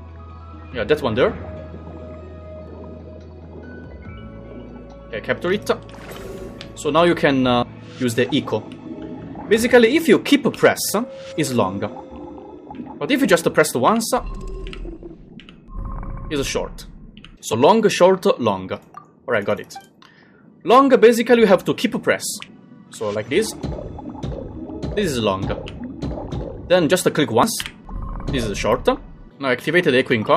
Yeah, that one there. Okay, capture it. So now you can uh, use the echo. Basically, if you keep press, it's long. But if you just press once, it's short. So long, short, long. Alright, got it. Long, basically, you have to keep press. So like this. This is long. Then just click once. This is short. Now activate the Equine